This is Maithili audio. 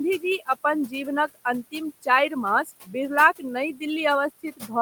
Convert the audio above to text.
गाँधीजी अपन जीवनक अन्तिम चारि मास बिरलाक नई दिल्ली अवस्थित घरमे